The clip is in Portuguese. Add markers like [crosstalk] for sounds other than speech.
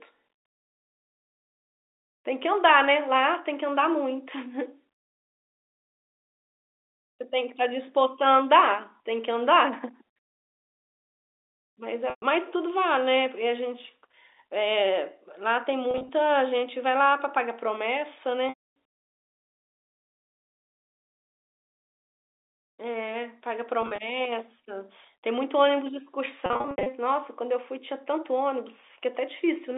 Tem que andar, né? Lá tem que andar muito. [laughs] Você tem que estar disposto a andar, tem que andar. [laughs] Mas, é, mas tudo vale, né? Porque a gente. é, lá tem muita gente, vai lá para pagar promessa, né? É, paga promessa. Tem muito ônibus de excursão, né? Nossa, quando eu fui tinha tanto ônibus, fica até difícil,